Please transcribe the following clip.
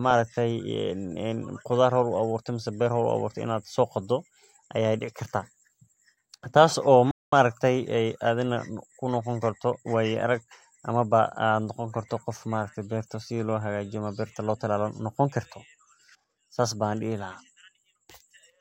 tas oo noqoni karto wayo arag sas waye sitha hoshan muhiim ah oo lagu nadhiifiyo lagana ilaliyo germiska wana hol aad muhiim u ah sas waye sitha an hishan ujecelahay.